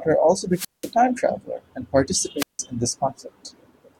also time-traveler and participates in this conflict.